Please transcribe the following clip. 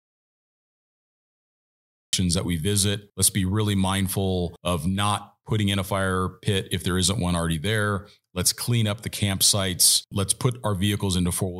locations that we visit. Let's be really mindful of not putting in a fire pit if there isn't one already there. Let's clean up the campsites. Let's put our vehicles into four wheel